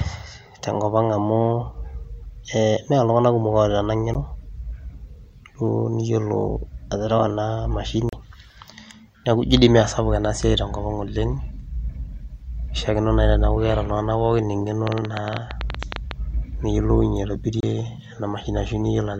our area because not everyone has this skill and knowledge. Maybe once people have been taught on how to use this (cz) machine then they will able to be there